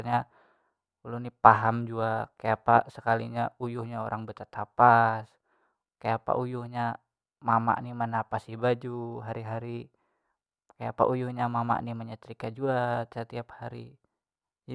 ulun paham jua kayapa sekalinya uyuhnya orang betetapas kayapa uyuhnya mama nih menapasi baju hari hari kayapa uyuhnya mama nih menyetrika jua tetiap hari